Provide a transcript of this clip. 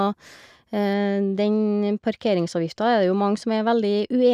den parkeringsavgifta er det jo mange som er veldig